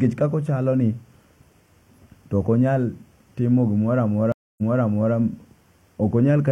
nikech kako chalo ni ok onyal timo gimoramora. Ok onyal